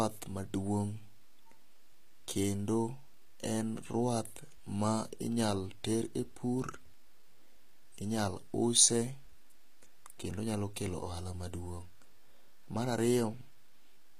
ruath maduong',kendo en ruath ma inyalo ter e pur, inyalo use kendo onyalo kelo ohala maduong',mar ariyo